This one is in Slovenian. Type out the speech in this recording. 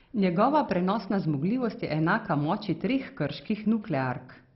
Njegova prenosna zmogljivost je enaka moči treh krških nukleark.